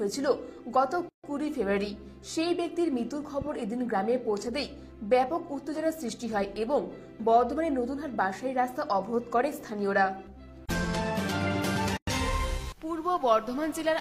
হয়েছিল গত কুড়ি ফেব্রুয়ারি সেই ব্যক্তির মৃত্যুর খবর এদিন গ্রামে পৌঁছাতেই ব্যাপক উত্তেজনার সৃষ্টি হয় এবং বর্ধমানের নতুনহাট বাসায় রাস্তা অবরোধ করে স্থানীয়রা পূর্ব বর্ধমান জেলার